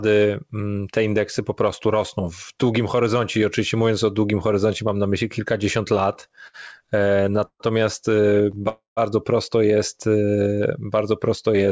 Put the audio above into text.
zasady mm, te indeksy po prostu rosną w długim horyzoncie i oczywiście mówiąc o długim horyzoncie mam na myśli kilkadziesiąt lat. E, natomiast y, bardzo prosto jest y, bardzo prosto